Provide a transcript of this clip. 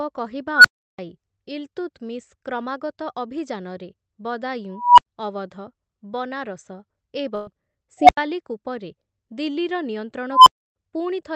କହିବା ଇଲ୍‌ତୁତ୍‌ମିଶ୍‌ କ୍ରମାଗତ ଅଭିଯାନରେ ବଦାୟୁଁ, ଅୱଧ, ବନାରସ ଏବଂ ସିୱାଲିକ୍‌ ଉପରେ ଦିଲ୍ଲୀର ନିୟନ୍ତ୍ରଣକୁ ପୁଣି